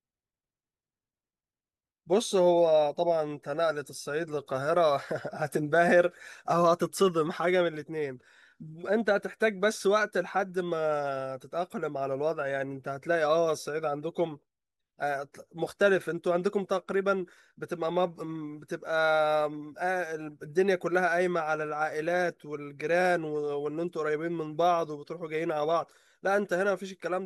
بص هو طبعا انت نقلة الصعيد للقاهرة هتنبهر او هتتصدم حاجة من الاتنين انت هتحتاج بس وقت لحد ما تتأقلم على الوضع يعني انت هتلاقي اه الصعيد عندكم آه، مختلف انتوا عندكم تقريبا بتبقى مب... م- بتبقى م- آه، الدنيا كلها قايمة على العائلات والجيران و... وان انتوا قريبين من بعض وبتروحوا جايين على بعض لا انت هنا مفيش الكلام